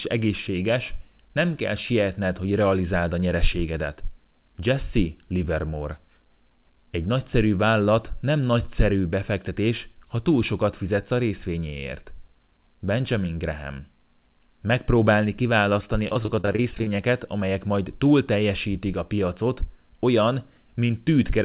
egészséges, nem kell sietned, hogy realizáld a nyereségedet. Jesse Livermore egy nagyszerű vállat nem nagyszerű befektetés, ha túl sokat fizetsz a részvényéért. Benjamin Graham Megpróbálni kiválasztani azokat a részvényeket, amelyek majd túl teljesítik a piacot, olyan, mint tűt